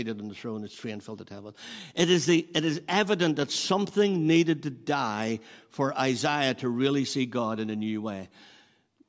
seated on the throne, his train filled the temple. It is, the, it is evident that something needed to die for Isaiah to really see God in a new way.